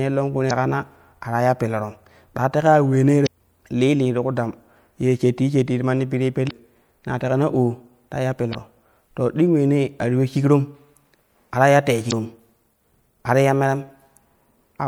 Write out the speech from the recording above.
longkunen teka na a ta iya pilarau. Da teka ya uleenee lii lii ti kudam shetti shetti ti manni piri kaa pelle na teka na. Oo ta iya piloro to ding uleene ati ule shigrom a ta iya tee shigrom a ti ya merem a